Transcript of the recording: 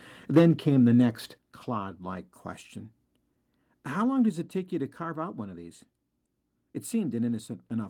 Then came the next clod like question How long does it take you to carve out one of these? It seemed an innocent enough